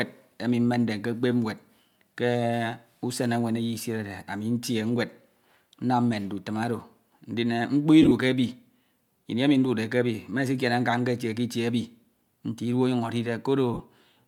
emi mmende nkekpe nued ke usen ewen eyi isierede ami ntie nwed, naam mme ndutun oro. Ndin mkpo idus ke ebi, ini emi ndude ke ebi mesikiae nka nketie ke itie ebi nte idu onyuñ edide koro